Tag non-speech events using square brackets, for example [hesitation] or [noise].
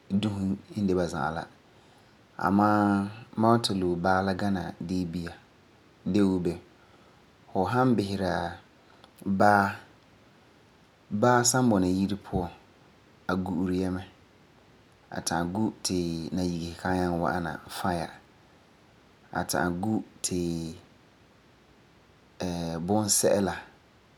dusi n de ba za'a la, amaa ma wan ta loe baa la gana deebia. De wuu be, fu san bisera baa, baa san bɔna yire puan a gu'uri ya mɛ, a ta'am gu ti nayigesi kan ta'am wa'ana fae ya. A ta'am gu ti [hesitation] bunse'ela